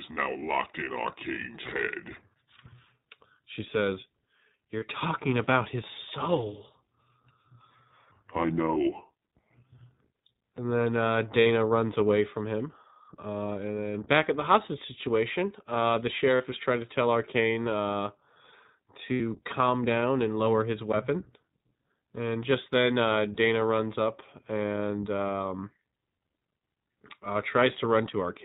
is now locked in Arcane's head. She says, You're talking about his soul. I know. And then uh, Dana runs away from him. Uh, and then back at the hostage situation, uh, the sheriff is trying to tell Arcane uh, to calm down and lower his weapon. And just then, uh, Dana runs up and um, uh, tries to run to